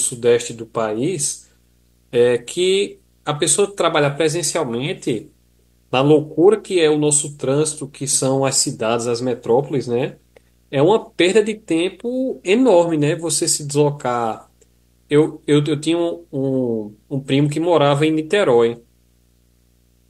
sudeste do país, é que a pessoa que trabalha presencialmente, na loucura que é o nosso trânsito, que são as cidades, as metrópoles, né? É uma perda de tempo enorme, né? Você se deslocar. Eu, eu, eu tinha um, um um primo que morava em Niterói.